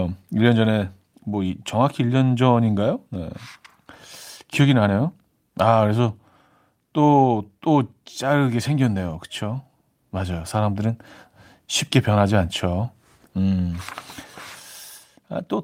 1년 전에, 뭐, 정확히 1년 전인가요? 네. 기억이 나네요. 아, 그래서 또, 또 자르게 생겼네요. 그쵸? 맞아요. 사람들은 쉽게 변하지 않죠. 음. 아, 또,